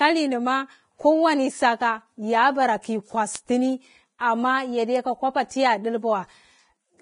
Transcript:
ni ma kowani saka yobra ki kwasu tini ome yeka kopa tia dulbo wai